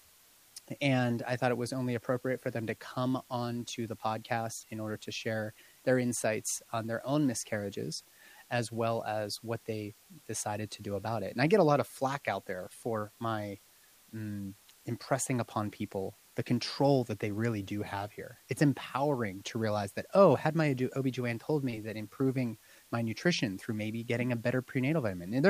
and I thought it was only appropriate for them to come on to the podcast in order to share their insights on their own miscarriages, as well as what they decided to do about it. And I get a lot of flack out there for my mm, impressing upon people the control that they really do have here. It's empowering to realize that, oh, had my OB-GYN told me that improving my nutrition through maybe getting a better prenatal vitamin, and